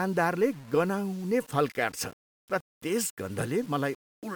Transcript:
दोकानदारले गनाउने फल काट्छ र त्यस गन्धले मलाई